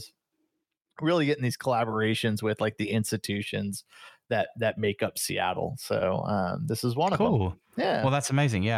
really getting these collaborations with like the institutions that that make up Seattle. So um, this is one cool. of them. Yeah. Well, that's amazing. Yeah,